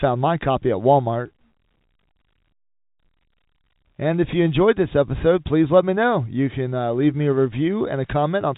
found my copy at Walmart. And if you enjoyed this episode, please let me know. You can uh, leave me a review and a comment on